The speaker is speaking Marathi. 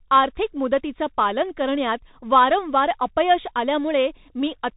आर्थिक मुदतीचं पालन करण्यात वारंवार अपयश आल्यामुळे मी